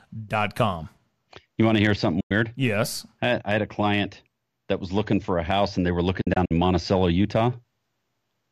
You want to hear something weird? Yes. I, I had a client that was looking for a house, and they were looking down in Monticello, Utah.